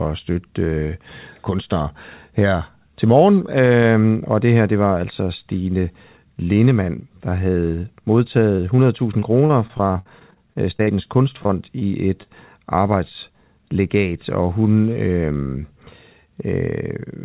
at støtte kunstnere her til morgen. og det her, det var altså Stine Lindemann, der havde modtaget 100.000 kroner fra Statens Kunstfond i et arbejdslegat, og hun... Øh, øh,